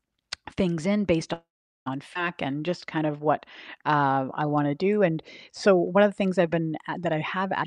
things in based on feedback and just kind of what uh, I want to do. And so one of the things I've been that I have added